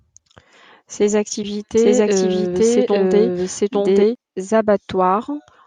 Ses activités s'étendaient des abattoirs